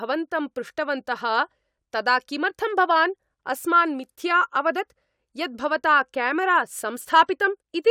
भवन्तं पृष्टवन्तः तदा किमर्थं भवान् अस्मान् मिथ्या अवदत् यत् भवता केमरा संस्थापितम् इति?